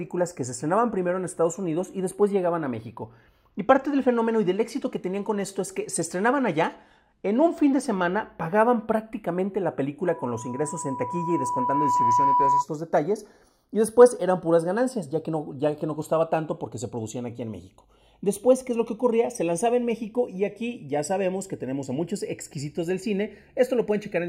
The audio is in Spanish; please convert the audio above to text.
películas que se estrenaban primero en Estados Unidos y después llegaban a México. Y parte del fenómeno y del éxito que tenían con esto es que se estrenaban allá, en un fin de semana pagaban prácticamente la película con los ingresos en taquilla y descontando distribución y todos estos detalles. Y después eran puras ganancias, ya que, no, ya que no costaba tanto porque se producían aquí en México. Después, ¿qué es lo que ocurría? Se lanzaba en México y aquí ya sabemos que tenemos a muchos exquisitos del cine. Esto lo pueden checar en